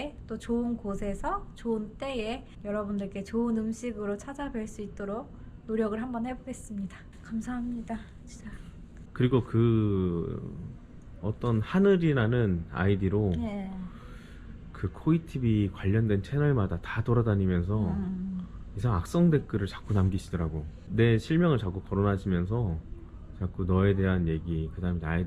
또 좋은 곳에서 좋은 때에 여러분들께 좋은 음식으로 찾아뵐 수 있도록 노력을 한번 해보겠습니다 감사합니다 진짜 그리고 그 어떤 하늘이라는 아이디로 예. 그 코이 TV 관련된 채널마다 다 돌아다니면서 음. 이상 악성 댓글을 자꾸 남기시더라고. 내 실명을 자꾸 거론하시면서 자꾸 너에 대한 얘기, 그 다음에 나에